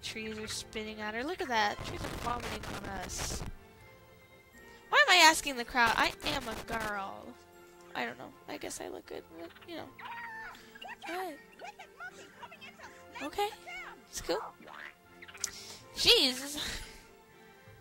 trees are spitting at her? Look at that. Trees are vomiting on us. Why am I asking the crowd? I am a girl. I don't know. I guess I look good, but, you know. What? Okay. It's cool. Jeez.